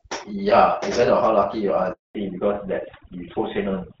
ya depends on how lucky you are exactly because that's you 抽检 one